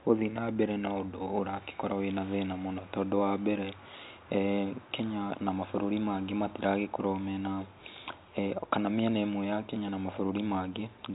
gũthiĩ na mbere na ũndũ ũragĩkorwo wĩna thĩna mũno, tondũ wa mbere, Kenya na mabũrũri mangĩ matiragĩkorwo mena, kana mĩena ĩmwe ya Kenya na mabũrũri mangĩ